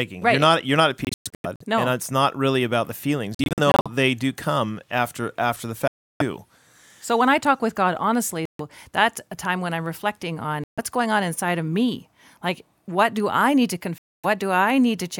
making. Right. You're not you're not at peace with God. No. And it's not really about the feelings, even though no. they do come after after the fact. do. So when I talk with God honestly though, that's a time when I'm reflecting on what's going on inside of me. Like what do I need to confess? What do I need to